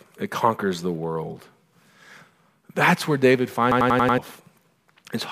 It conquers the world. That's where David finds himself. It's